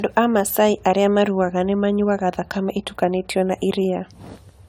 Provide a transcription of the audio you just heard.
Andũ a Masai arĩa marũaga nĩ manyuaga thakame ĩtukanĩtio na iria.